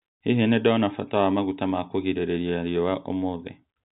Hihi nĩ ndona bata wa maguta ma kũgirĩrĩria riũa ũmũthĩ?